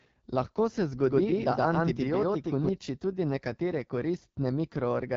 Lahko se zgodi, da antibiotik uniči tudi nekatere koristne mikroorganizme.